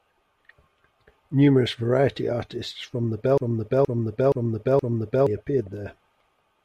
Numerous variety artists from the Belgium, appeared there.